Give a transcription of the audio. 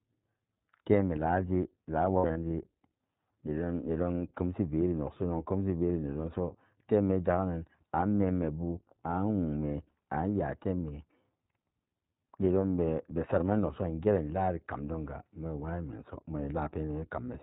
temme ikaje laawa ranje nedo nedon kemshi verinog so nog kemshi veeri nedonso temme daganan an memmebu an nwuume an yatteme dedon besaranan nvee kamme nperi kamdonga ma wa yinso ma me veran kammeso